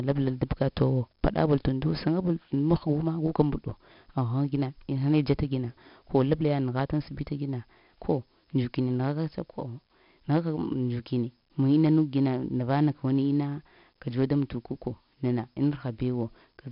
biblal təɓga towo, pəɗa bol tunndu saŋabol tun-nd məhgu ma guka mbəɗo aghŋ-gina inahane dzata gina ko labla yaɗ nəghata aŋ səbita gina ko dzukin nanəghaka ko nəghaka dzuki ni, maŋ ina-nuk gina navana kə ina kadzuwaɗ daŋ mətuku ko nana inarha bewo,